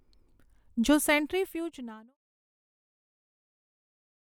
જો સેન્ટ્રીફ્યુજ નાનો હોય તો ત્રિજ્યા નાની હશે.